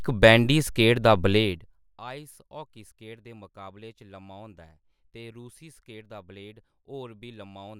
इक bandy skate दा blade ice hockey skate दे मकाबले च लम्मा होंदा ऐ, ते "रूसी स्केट" दा ब्लेड होर बी लंबा